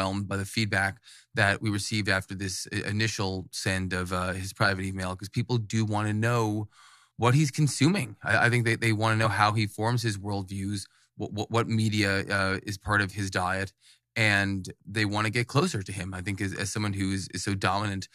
by the feedback that we received after this uh, initial send of uh, his private email because people do want to know what he's consuming. I, I think they, they want to know how he forms his worldviews, what, what, what media uh, is part of his diet, and they want to get closer to him. I think as, as someone who is, is so dominant